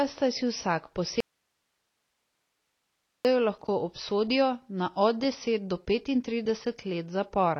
sta si vsak po sedem da ju lahko obsodijo na od deset do petintrideset let zapora.